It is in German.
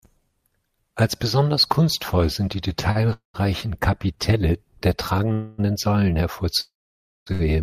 Als besonders kunstvoll sind die detailreichen Kapitelle der tragenden Säulen hervorzuheben.